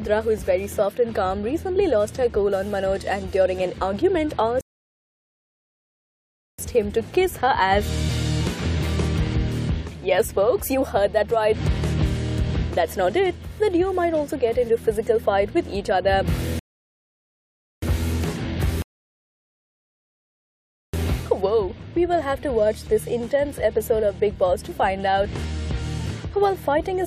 who is very soft and calm, recently lost her cool on Manoj and during an argument asked him to kiss her ass. Yes, folks, you heard that right. That's not it. The duo might also get into physical fight with each other whoa, we will have to watch this intense episode of Bigg Boss to find out. While fighting is